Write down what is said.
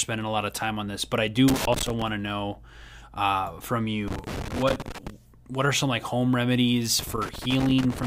spending a lot of time on this, but I do also want to know uh, from you what what are some like home remedies for healing from